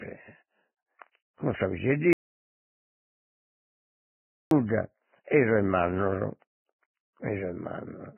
cun sa piseddina nudda, ei sos mannos, ei sos mannos